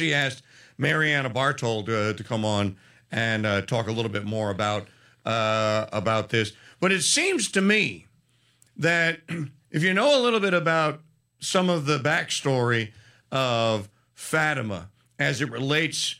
asked Mariana Bartol to, uh, to come on and uh, talk a little bit more about uh, about this. But it seems to me that if you know a little bit about some of the backstory of Fatima as it relates